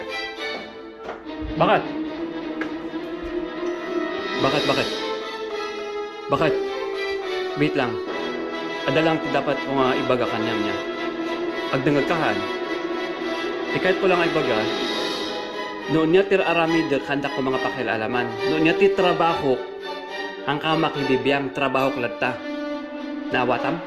Bakit? Bakit, bakit? Bakit? Wait lang. Adalang ti dapat ko nga ah, ibaga kanyam niya. Agdangag kahan. E eh, kahit ko lang ibaga, noon niya tir arami der kandak ko mga pakilalaman. Noon niya ti trabaho ang kamak trabaho kladta. Nawatam? Nawatam?